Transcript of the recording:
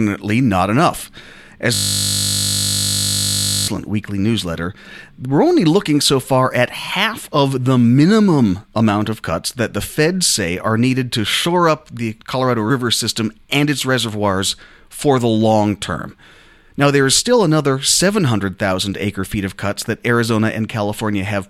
not enough. As excellent weekly newsletter, we're only looking so far at half of the minimum amount of cuts that the feds say are needed to shore up the Colorado River system and its reservoirs for the long term. Now, there is still another 700,000 acre feet of cuts that Arizona and California have